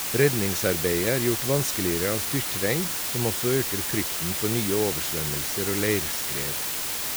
Redningsarbeidet er gjort vanskeligere av styrtregn, som også øker frykten for nye oversvømmelser og leirskred.